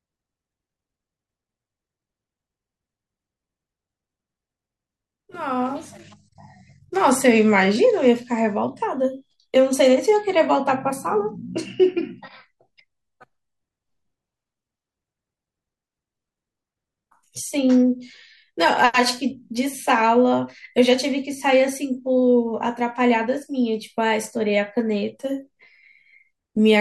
Nossa, nossa, eu imagino, eu ia ficar revoltada. Eu não sei nem se eu ia querer voltar pra sala. Sim. Não, acho que de sala eu já tive que sair assim por atrapalhadas minhas, tipo, ah, estourei a caneta, minha